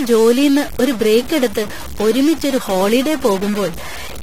ജോലീന്ന് ഒരു ബ്രേക്ക് എടുത്ത് ഒരുമിച്ച് ഒരു ഹോളിഡേ പോകുമ്പോൾ